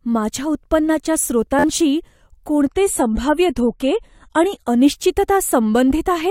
माझ्या उत्पन्नाच्या स्रोतांशी कोणते संभाव्य धोके आणि अनिश्चितता संबंधित आहेत?